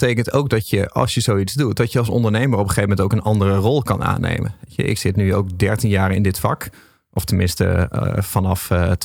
betekent ook dat je, als je zoiets doet, dat je als ondernemer op een gegeven moment ook een andere rol kan aannemen. Ik zit nu ook 13 jaar in dit vak. Of tenminste, eh, vanaf